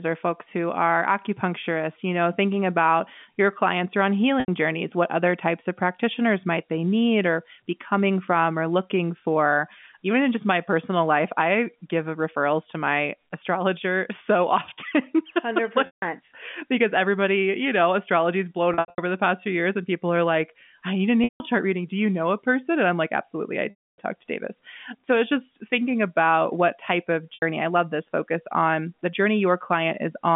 or folks who are acupuncturists you know thinking about your clients are on healing journeys what other types of practitioners might they need or be coming from or looking for even in just my personal life i give referrals to my astrologer so often 100%. because everybody, you know, astrology's blown up over the past few years and people are like, I need a natal chart reading. Do you know a person? And I'm like, absolutely, I talk to Davis. So it's just thinking about what type of journey. I love this focus on the journey your client is